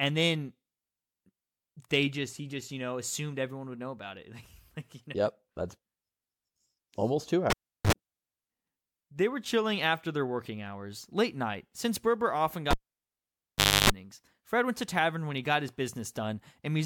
and then they just he just you know assumed everyone would know about it. like, you know? Yep, that's almost too They were chilling after their working hours, late night, since Burbor often got evenings. Fred went to tavern when he got his business done, and